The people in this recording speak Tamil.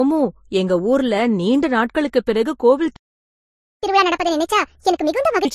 சோமு, எங்க ஊர்ல நீண்ட நாட்களுக்குப் பிறகு கோவில் திருவிழா நடப்பதை நினைச்சா எனக்கு மிகுந்த